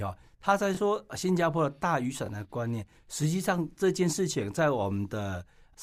哦，他在说新加坡的大雨伞的观念，实际上这件事情在我们的